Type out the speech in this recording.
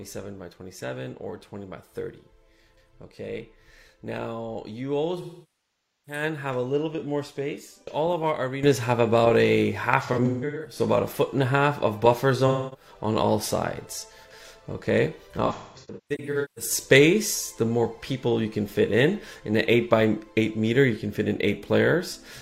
27x27, or 20x30. Okay. Now, you always can, have a little bit more space. All of our arenas have about a half a meter, so about a foot and a half of buffer zone on all sides. Okay, now of course, the bigger the space, the more people you can fit in. In an 8 by 8 meter, you can fit in 8 players.